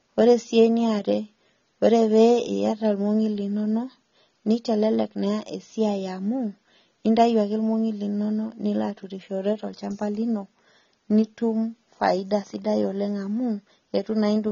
Ore si eniare, ore pee iyata irmong'i linonok, nitelelek naa esiai amu, intayu ake irmong'i linonok, nilo aturushore tolchamba lino, nitum faida sidai oleng amu, eitu naa